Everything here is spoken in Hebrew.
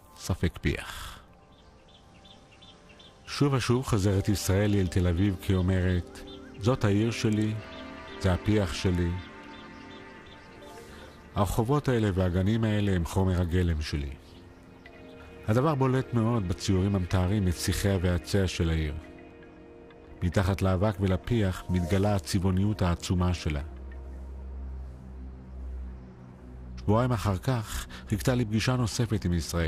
ספק פיח. שוב ושוב חזרת ישראלי אל תל אביב כי אומרת, זאת העיר שלי, זה הפיח שלי. הרחובות האלה והגנים האלה הם חומר הגלם שלי. הדבר בולט מאוד בציורים המתארים את שיחיה ועציה של העיר. מתחת לאבק ולפיח מתגלה הצבעוניות העצומה שלה. שבועיים אחר כך חיכתה לי פגישה נוספת עם ישראלי.